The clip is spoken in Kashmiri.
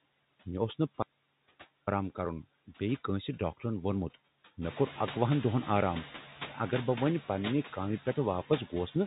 مےٚ اوس نہٕ آرام کرن بیٚیہ کٲنسہ ڈاکٹرن ووٚنمت مےٚ کوٚر اکۄُہنَ دۄہن آرام تہٕ اگر بہٕ وۄنۍ پنٛنہ کامہ پیٹھ واپس گوس نہٕ